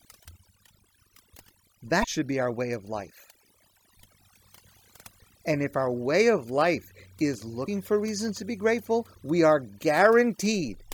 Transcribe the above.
That should be our way of life. And if our way of life is looking for reasons to be grateful, we are guaranteed.